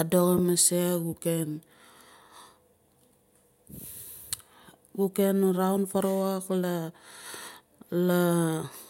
doxo mase gu ken gu ken raun farawuk la